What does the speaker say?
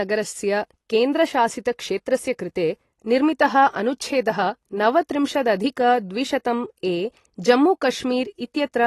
नगरस्य केन्द्रशासितक्षेत्रस्य कृते, निर्मितः अनुच्छेदः नवत्रिंशदधिक द्विशतं ए जम्मू कश्मीर् इत्यत्र